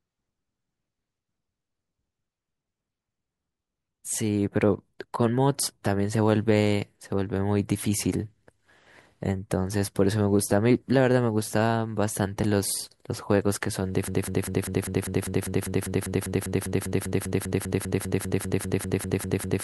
Sí, pero con mods también se vuelve, se vuelve muy difícil. Entonces, por eso me gusta. A mí, la verdad, me gustan bastante los, los juegos que son